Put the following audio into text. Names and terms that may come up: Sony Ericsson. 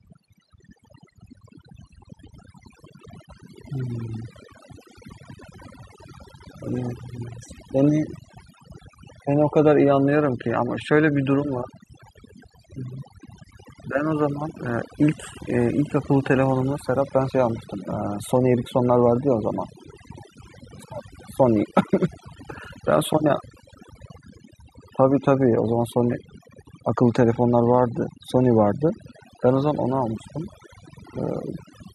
Hmm. Ee, Seni, seni o kadar iyi anlıyorum ki ama şöyle bir durum var. Hı hı. Ben o zaman e, ilk e, ilk akıllı telefonumu Serap ben şey almıştım. E, Sony Ericssonlar vardı ya o zaman. Son- Sony. Ben Sony tabii tabii o zaman Sony akıllı telefonlar vardı. Sony vardı. Ben o zaman onu almıştım. E, hı